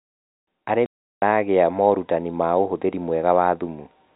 arĩmi maragia morutanĩ ma uhuthiri mwega wa thumu